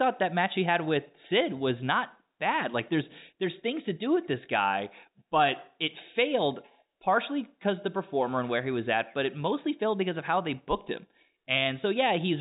thought that match he had with Sid was not bad. Like there's there's things to do with this guy, but it failed partially because the performer and where he was at, but it mostly failed because of how they booked him. And so yeah, he's